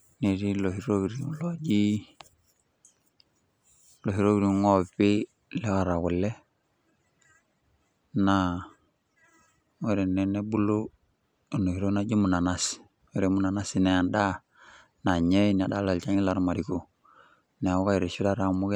netii loshi tokitin ooji loshi tokitin oopi loota kule naa ore tenebulu enoshi toki naji mnanasi ore mnanasi naa edaa nanyae nadolita irkeek loormariko, neaku kaitiship amu